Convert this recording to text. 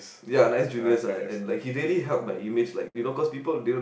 ya nice juniors lah and like he really help my image like you know cause people really